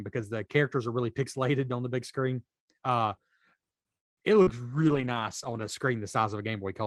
because the characters are really pixelated on the big screen. Uh, it looks really nice on a screen the size of a Game Boy Color